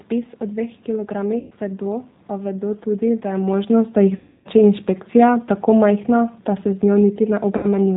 predpis o dveh kilogramih vedo, a vedo tudi, da je možnost, da jih zasači inšpekcija, tako majhna, da se z njo niti ne obremenjujejo.